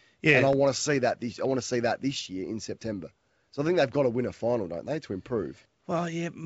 Yeah. And I want to see that this I want to see that this year in September. So I think they've got to win a final, don't they, to improve? Well, yeah,